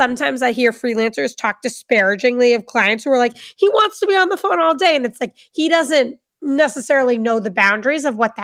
sometimes I hear freelancers talk disparagingly of clients who are like, he wants to be on the phone all day. And it's like, he doesn't necessarily know the boundaries of what